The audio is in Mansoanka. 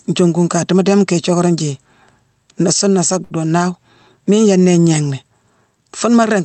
nthiookune kaagh, adiimo dééme nkéé ithiockarama jééye. Nii suuna asa dhoo nawu miine yééne nnéé ngnééghni fuune maa ringi